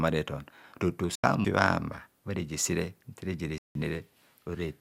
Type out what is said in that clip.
ton roto sa'ame unfi bhama bhareje sere nta reje resene re ora